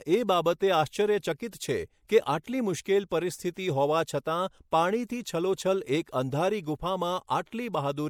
એ બાબતે આશ્ચર્યચકિત છે કે, આટલી મુશ્કેલ પરિસ્થિતિ હોવા છતાં પાણીથી છલોછલ એક અંધારી ગુફામાં આટલી બહાદુરી